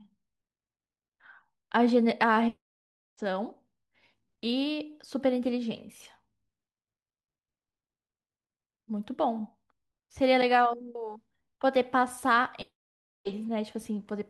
a, gene- a reação e superinteligência. Muito bom. Seria legal tipo, poder passar eles, né? Tipo assim, poder